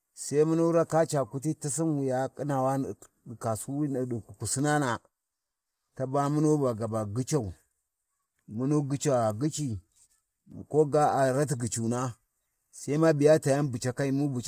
Sai mun raka ca buti tasin wi yu ƙinna wana d’i kasu ɗi kukusina, taba munu gaba gyicau, muna gyica gha gyici kogu a rati gyicoma, sai ma biya ta yan bucakai, mu buca